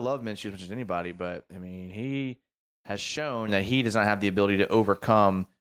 love Minshew as much as anybody, but I mean, he has shown that he does not have the ability to overcome